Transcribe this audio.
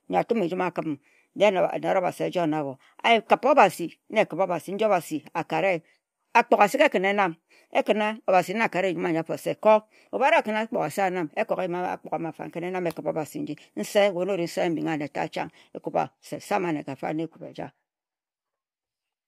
yo atum ejum akarem, dehe enare obhasi nji akare. Akpogha asik na ekanna emam. Obhasi na akanna se ko. Obhuse akpogha na ekenna be emam, kan ekikan akpogha ama fan enam bikipi. Nse wa na mbinghe nkubhe se sama na egafra.